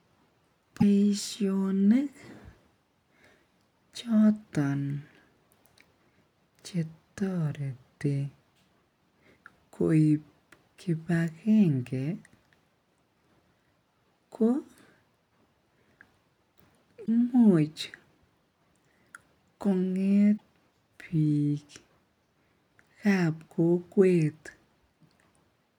Boisionik choton chetoreti ko koib kibagenge ih ko imuche kong'et bikab kokwet